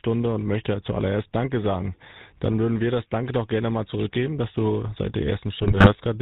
Stunde und möchte zuallererst Danke sagen. Dann würden wir das Danke doch gerne mal zurückgeben, dass du seit der ersten Stunde hörst, Kathleen.